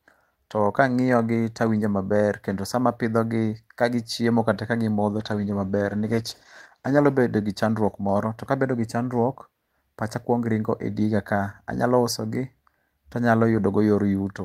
to ka ang'iyogi nto awinjo maber kendo sama apidhogi ka gichiemo kata ka gimodho to awinjo maber. Nikech anyalo bedo gi chandruok moro to kabedo gi chandruok, pacha kuongo ringo e diega kaa. Anyalo usogi to anyalo yudogo yor yuto.